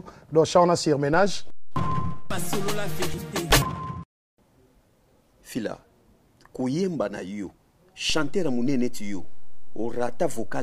donc chana sur ménage fila koyemba na yo chantere monene ti yo orata vocal